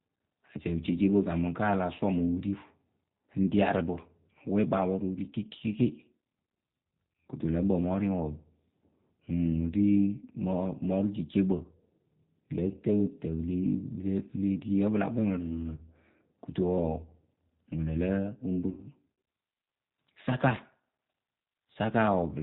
Asɛ wǝceeceekpǝ wǝ kaamɨ kǝ́ a la sɔɔ mɨ wiriu ŋ riarɨ kpǝ ŋ wɛ kpǝ anyɩŋ wǝ lo ru kɩɩkɩɩ. Kɨto lǝ́ kpǝǝmɔɔrʊɩ wɔɔ, ŋwǝ ŋ ri mɔɔrʊceeceekpǝ. Lǝ̌ ǝtɨtǝtɨtǝ pǝ le tii wǝ́ pɨ la kpɛŋ ǝrǝǝ kɨto wɔɔ, wǝ lǝ lǝ kpuŋkpuruŋ. Saka, saka wɔɔ, pǝ